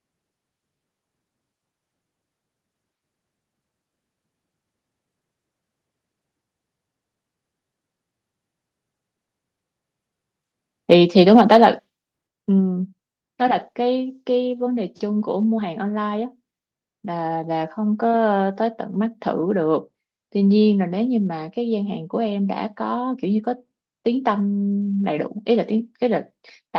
thì thì đúng rồi đó là ừ, đó là cái cái vấn đề chung của mua hàng online á là là không có ờ, tới tận mắt thử được tuy nhiên là nếu như mà cái gian hàng của em đã có kiểu như có tiếng tăm đầy đủ ý là tiếng cái là tạo